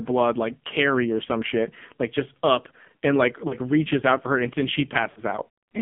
blood like Carrie or some shit like just up and like like reaches out for her and then she passes out